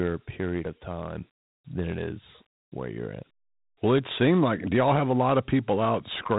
period of time than it is where you're at. well, it seemed like. Do y'all have a lot of people out screaming